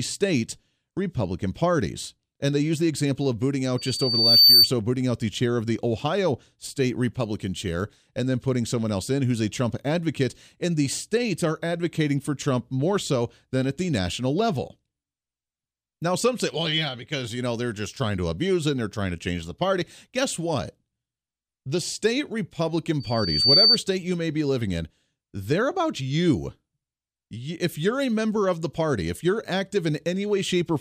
state Republican parties. And they use the example of booting out just over the last year or so, booting out the chair of the Ohio State Republican chair and then putting someone else in who's a Trump advocate. And the states are advocating for Trump more so than at the national level. Now, some say, well, yeah, because, you know, they're just trying to abuse it and they're trying to change the party. Guess what? The state Republican parties, whatever state you may be living in, they're about you. If you're a member of the party, if you're active in any way, shape, or